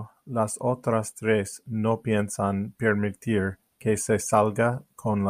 las otras tres no piensan permitir que se salga con la